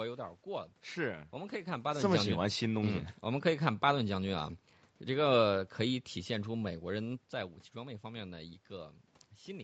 有点过？了？是，我们可以看巴顿将军喜欢新东西。我们可以看巴顿将军啊，这个可以体现出美国人在武器装备方面的一个心